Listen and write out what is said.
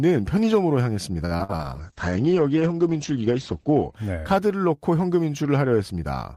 있는 편의점으로 향했습니다. 다행히 여기에 현금 인출기가 있었고 네. 카드를 넣고 현금 인출을 하려 했습니다.